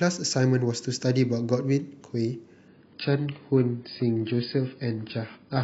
class assignment was to study about Godwin Koay Chan Khun Sing Joseph and Jaa